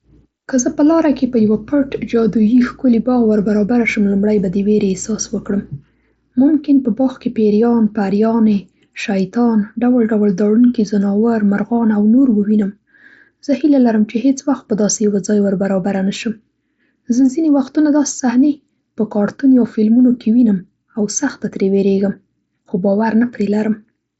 که زه په لاره کې په یوه پټ جادویي ښکلي باغ ور برابره شم لومړی به د وېرې احساس وکړم. ممکن په باغ کې پېریان، پریانې، شیطان، ډول ډول ډاروونکي ځناور، مرغان او نور ووینم. زه هیله لرم چې هېڅ وخت په داسې یوه ځای ور برابره نه شم. زه ځینې وختونه داسې صحنې په کارتون یا فلمونو کې وینم او سخته ترې وېرېږم، خو باور نه پرې لرم.